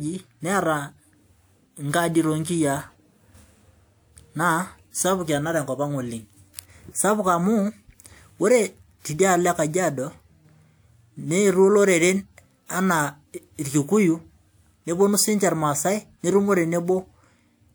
neeta inaarid too nkiyiaa naa eisapuk ena tenkop ang oleng amuu ore teidialo e Kajiado, neetuo iloreren anaa Irkikuyu neponu siinche imaasai neponu tenebo